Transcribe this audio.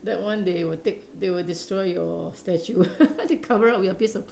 that one they will take they will destroy your statue they cover up with a piece of